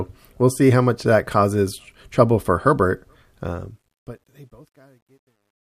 we'll see how much that causes trouble for Herbert. Um, but they both got to get there. Like